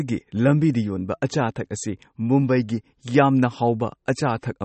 ꯑꯁꯤꯒꯤ ꯂꯝꯕꯤꯗ ꯌꯣꯟꯕ ꯑꯆꯥ-ꯑꯊꯛ ꯑꯁꯤ ꯃꯨꯝꯕꯥꯏꯒꯤ ꯌꯥꯝꯅ ꯍꯥꯎꯕ ꯑꯆꯥ-ꯑꯊꯛ